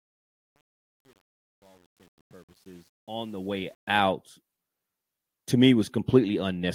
to basically shit on him for all intents and purposes on the way out to me was completely